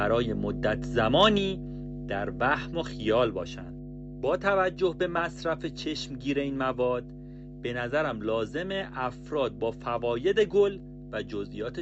برای مدت زمانی در وهم و خیال باشند با توجه به مصرف چشمگیر این مواد به نظرم لازمه افراد با فواید گل و جزئیاتش